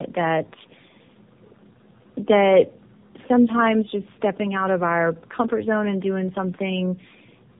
that that sometimes just stepping out of our comfort zone and doing something